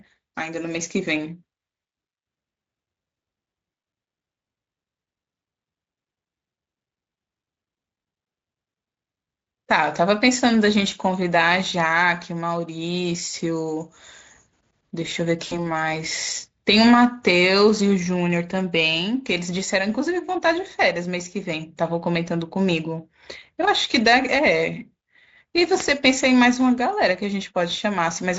Ainda no mês que vem. Tá, eu tava pensando da gente convidar a Jaque, o Maurício, deixa eu ver aqui mais. Tem o Matheus e o Júnior também, que eles disseram, inclusive, que vão estar de férias mês que vem. Estavam comentando comigo. Eu acho que dá, é. E você pensa em mais uma galera que a gente pode chamar, assim, mas